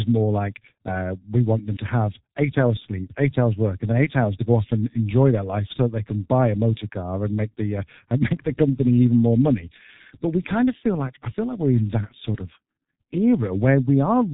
more like uh, we want them to have eight hours sleep eight hours work and then eight hours to go off and enjoy their life so that they can buy a motor car and make the uh, and make the company even more money but we kind of feel like i feel like we're in that sort of era where we are